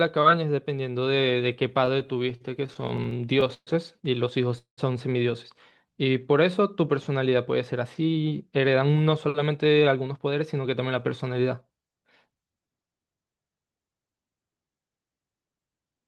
la cabaña, es dependiendo de, de qué padre tuviste, que son dioses y los hijos son semidioses. Y por eso tu personalidad puede ser así, heredan no solamente algunos poderes, sino que también la personalidad.